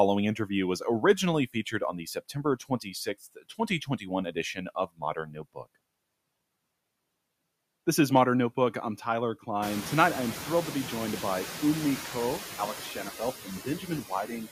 following interview was originally featured on the September twenty sixth, 2021 edition of Modern Notebook. This is Modern Notebook. I'm Tyler Kline. Tonight, I am thrilled to be joined by Unmi Ko, Alex Shanafelt, and Benjamin Whiting,